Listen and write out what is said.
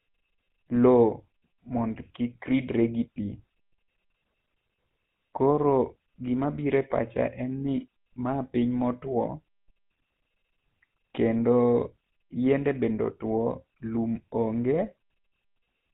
loo mondo kik ridre gi pi. Koro gi ma biro e pacha en ni ma piny ma otwo kendo yiende bende otwo ,lum onge,